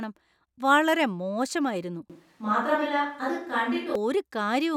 വളരെ മോശമായിരുന്നു , മാത്രമല്ല അത് കണ്ടിട്ട് ഒരു കാര്യവുമില്ല.